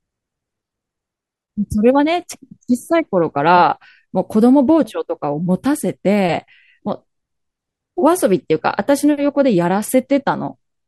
それはね、ち小さい頃から、もう子供包丁とかを持たせて、もお遊びっていうか、私の横でやらせてたの。